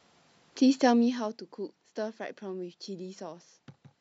Please Tell Me How to Cook Stir Fried Prawn with Chili Sauce